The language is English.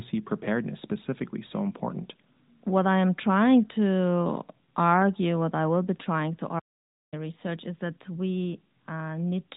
preparedness specifically so important? What I am trying to argue, what I will be trying to argue research, is that we uh, need